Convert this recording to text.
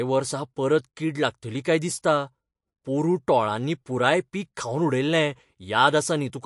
वर्सा परत कीड लागतली काय दिसता. पोरूं टोळांनी पुराय पीक खावन उडयल्लें याद आसा न्ही